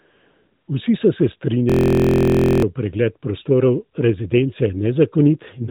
Vsi so se strinjali, pregled prostorov rezidence nezakonit,